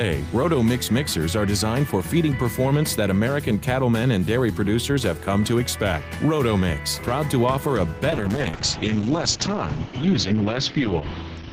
Rotomix mixers are designed for feeding performance that American cattlemen and dairy producers have come to expect. Rotomix, proud to offer a better mix in less time using less fuel.